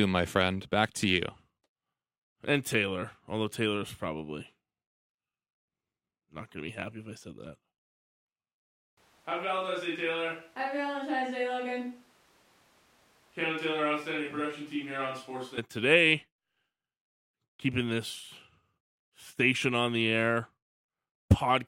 my friend. Back to you. And Taylor, although Taylor's probably not going to be happy if I said that. Happy Valentine's Day, Taylor. Happy Valentine's Day, Logan. Kevin Taylor, outstanding production team here on Sportsnet today. Keeping this station on the air,